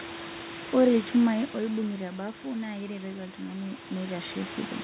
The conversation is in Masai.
Ore ilchumai oibungi tebafu na keretoki oltungani meitasho esidai.